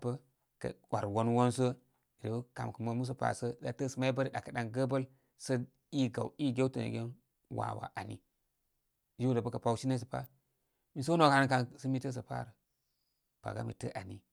bə kə 'war wanu wansə rew kam kə mo musa pa sa da' tə'ə'sə may bə da ɗa kə ɗan gəbəl. Sə' i gaw i gewtənəgen wāwā ani. Jiwlə bə kə' pāwshe nay sə' pā. Misəw nə' wanu kan sə mi tə'ə' sə pa rə. Paga mi tə'ə' ani,